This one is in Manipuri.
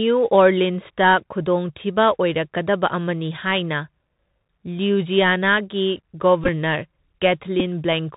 ꯅ꯭ꯌꯨ ꯑꯣꯔꯂꯤꯟꯁꯇ ꯈꯨꯗꯣꯡꯊꯤꯕ ꯑꯣꯏꯔꯛꯀꯗꯕ ꯑꯃꯅꯤ ꯍꯥꯏꯅ ꯂꯨꯏꯖꯤꯌꯥꯅꯥꯒꯤ ꯒꯕꯔꯅꯔ, ꯀꯦꯊꯂꯤꯟ